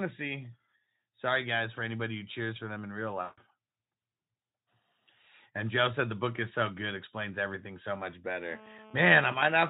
fantasy. Sorry, guys, for anybody who cheers for them in real life. And Joe said the book is so good, explains everything so much better. Man, I might have